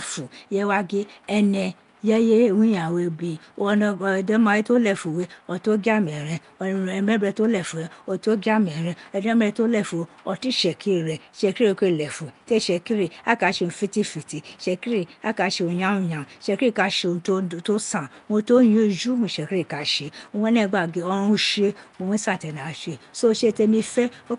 ireye wa gin ene ireye re bi edema ti o lefun we ofon ogiama ren emebiren ti o lefun we oton ogiame ren, itsekiri o kele lefun teri itsekiri aghan ee ka tse urun itsekiri aghan ee ka tse urun itsekiri ee ka tse urun te san, urun ti o ye eju owan itsekiri ka tse, owun e leghe ne gba gin oronron utse temi fe